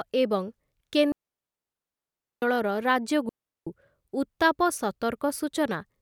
ଏବଂ କେନ୍ଦ୍ରୀୟ ଅଞ୍ଚଳର ରାଜ୍ୟଗୁଡ଼ିକୁ ଉତ୍ତାପ ସତର୍କ ସୂଚନା